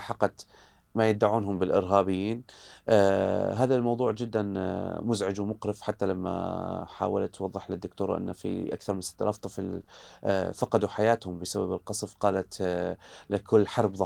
بملاحقه ما يدعونهم بالارهابيين آه هذا الموضوع جدا آه، مزعج ومقرف حتى لما حاولت توضح للدكتوره ان في اكثر من 6000 طفل آه فقدوا حياتهم بسبب القصف قالت آه لكل حرب